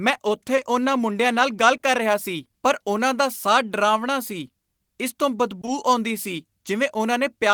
ਮੈਂ ਉੱਥੇ ਉਨ੍ਹਾਂ ਮੁੰਡਿਆਂ ਨਾਲ ਗੱਲ ਕਰ ਰਿਹਾ ਸੀ ਪਰ ਉਨ੍ਹਾਂ ਦਾ ਸਾਹ ਡਰਾਵਣਾ ਸੀ। ਇਸ ਤੋਂ ਬਦਬੂ ਆਉਂਦੀ ਸੀ ਜਿਵੇਂ ਉਨ੍ਹਾਂ ਨੇ